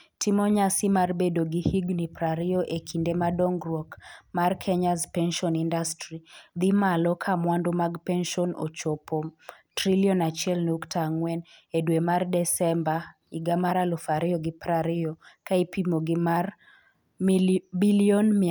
timo nyasi mar bedo gi higni 20 e kinde ma dongruok mar Kenya's Pension Industry dhi malo ka mwandu mag pension ochopo Kshs 1.4 trillion e dwe mar Desemba 2020 ka ipimo gi mar sh100bn